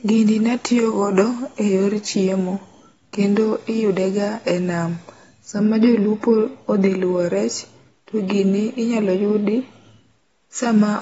Gini natiyo godo e yor chiemo, kendo iyude ga e nam. Sama jo lupo odhi luwo rech, to gini inyalo yudi sama